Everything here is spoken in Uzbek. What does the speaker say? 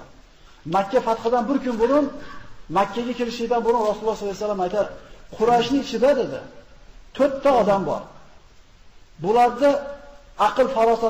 Makka fathidan bir kun burun Makkaga kirishidan burun Rasululloh sollallohu alayhi vasallam aytadi: "Qurayshning ichida dedi, ta odam bor. Bularni aql farosatlik